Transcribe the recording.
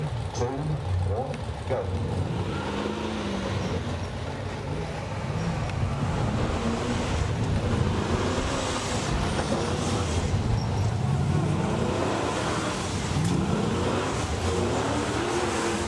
Three, two, one, go.